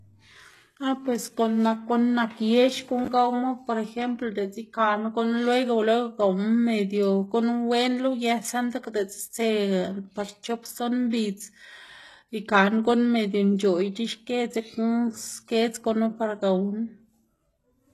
Ah pues guꞌn nak guꞌn nak yex guꞌn gowma por ejemplo diꞌtse ikaná guꞌn luego luego gowná medio guꞌn wenla uyë saꞌnde diltsa stse par schop stson mbidz ikaná guꞌn medio nc̲h̲oꞌyc̲h̲e xkë dzekna skedz gunu par gowná.